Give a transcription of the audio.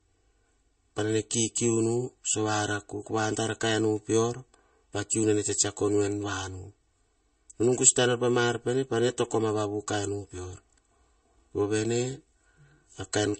sovane kiukiunu, sova arakuk. Va dar kiaenu pior. Pa kiu nene tse soveve totevavu kainu pior. Pa kiu nene tse tsako nou en vanu. Nugusata enor pama ar pene soveve tovevavu kainu pior. Povene a kainkua